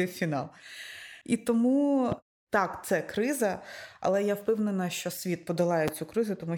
в фінал. І тому так, це криза, але я впевнена, що світ подолає цю кризу, тому